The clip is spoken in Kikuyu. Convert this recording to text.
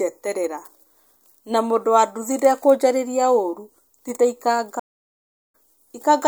ĩkũnjeterera. Na mũndũ wa ndũthi ndekũnjarĩria rĩu ti ta ikanga. Ikanga